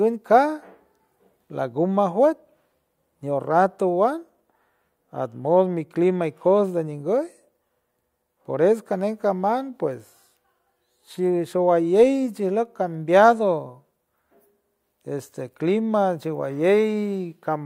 kaj lagumajuet ñurra tuan aj mod mi clima ikos de ninguey, por es canen caman pues shi showalley cambiado, este clima chiwalley kambaj